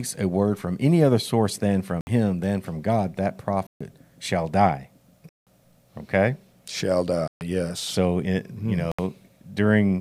a word from any other source than from him, than from God, that prophet shall die. Okay? Shall die, yes. So, it, you hmm. know, during